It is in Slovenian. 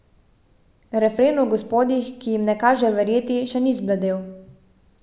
Refren o gospodih, ki jim ne kaže verjeti, še ni zbledel.